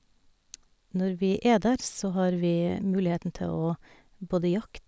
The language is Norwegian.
Når vi er der så har vi muligheten til å både jakte